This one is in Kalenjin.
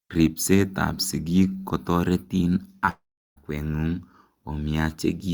ripset ab sigik kotoretin lakwengung omiachegitu